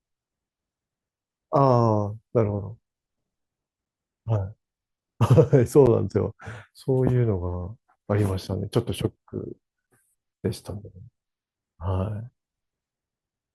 ああ、なるほど。はい。はい、そうなんですよ。そういうのがありましたね。ちょっとショックでしたね。はい。